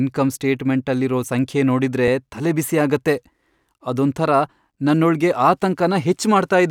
income ಸ್ಟೇಟ್ಮೆಂಟಲ್ಲಿರೋ ಸಂಖ್ಯೆ ನೋಡಿದ್ರೆ ತಲೆಬಿಸಿ ಆಗತ್ತೆ.. ಅದೊಂಥರ ನನ್ನೊಳ್ಗೆ ಆತಂಕನ ಹೆಚ್ಚ್ ಮಾಡ್ತಾ